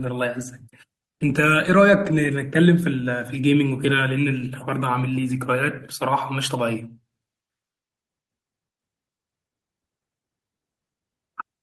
الله يعزك انت ايه رايك ن- نتكلم في ال- في الجيمنج وكده لان الحوار ده عامل لي ذكريات بصراحه مش طبيعيه